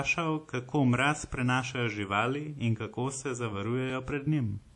vprašal, kako mraz prenašajo živali in kako se zavarujejo pred njim?